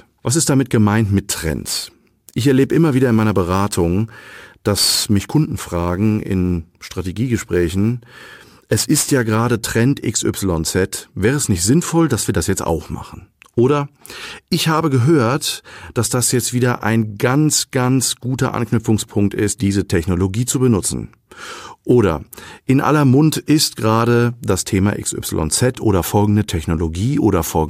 Was ist damit gemeint mit Trends? Ich erlebe immer wieder in meiner Beratung, dass mich Kunden fragen in Strategiegesprächen, es ist ja gerade Trend XYZ, wäre es nicht sinnvoll, dass wir das jetzt auch machen? Oder ich habe gehört, dass das jetzt wieder ein ganz, ganz guter Anknüpfungspunkt ist, diese Technologie zu benutzen. Oder in aller Mund ist gerade das Thema XYZ oder folgende Technologie oder folgender